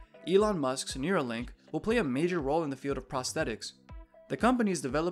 Elon Musk's Neuralink will play a major role in the field of prosthetics. The company is developing